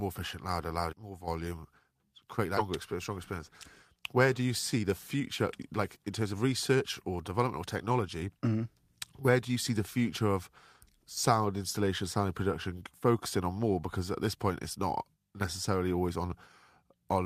more efficient, louder, louder, more volume, create that stronger experience, stronger experience. Where do you see the future, like in terms of research or development or technology? Mm-hmm. Where do you see the future of sound installation, sound production focusing on more? Because at this point, it's not necessarily always on on